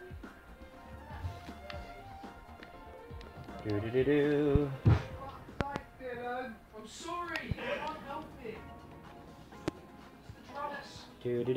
Do do do do. Do do